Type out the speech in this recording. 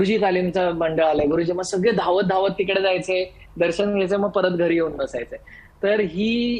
गुरुजी तालीमचं मंडळ आलंय गुरुजी मग सगळे धावत धावत तिकडे जायचे दर्शन घ्यायचं मग परत घरी येऊन बसायचे तर ही